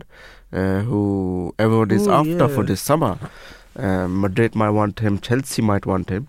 uh, who everyone is Ooh, after yeah. for this summer. Uh, Madrid might want him, Chelsea might want him.